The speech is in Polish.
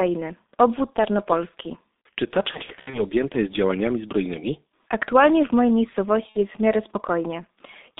Ukrainy, obwód Tarnopolski. Czy ta część kraju objęta jest działaniami zbrojnymi? Aktualnie w mojej miejscowości jest w miarę spokojnie.